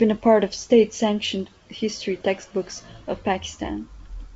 been a part of state-sanctioned history textbooks of Pakistan.